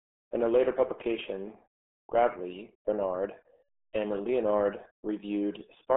In a later publication, Gravlee, Bernard and Leonard reviewed Sparks'